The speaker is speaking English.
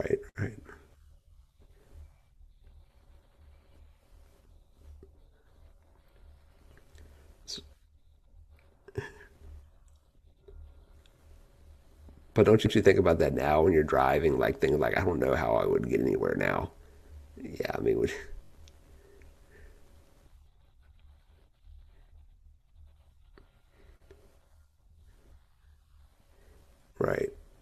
right, right. But don't you think about that now when you're driving? Like things like I don't know how I would get anywhere now. Yeah, I mean, would, right.